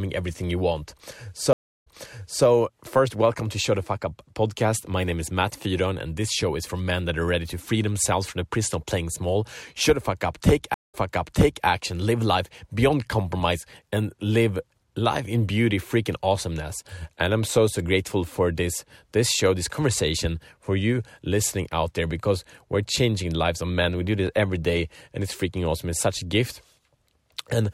everything you want. So, first, welcome to Show the Fuck Up podcast. My name is Matt Fyron, and this show is for men that are ready to free themselves from the prison of playing small. Show the fuck up, take action, live life beyond compromise, and live life in beauty, freaking awesomeness. And I'm so so grateful for this this show, this conversation for you listening out there because we're changing lives of men. We do this every day and it's freaking awesome. It's such a gift. And